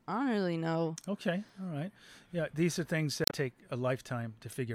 I don't really know. Okay, all right. Yeah, these are things that take a lifetime to figure